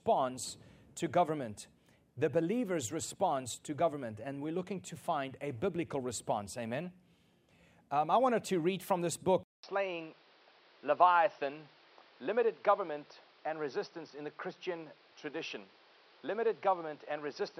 response to government. The believer's response to government. And we're looking to find a biblical response. Amen. Um, I wanted to read from this book, Slaying Leviathan Limited Government and Resistance in the Christian Tradition limited government and resistance